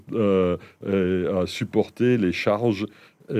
euh, supporter les charges